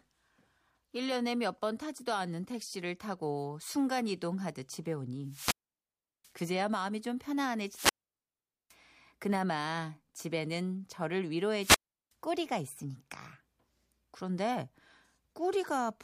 1년에 몇 번 타지도 않는 택시를 타고 순간 이동하듯 집에 오니 그제야 마음이 좀 편안해지더라고요. 그나마 집에는 저를 위로해줄 꾸리가 있으니까. 그런데 꾸리가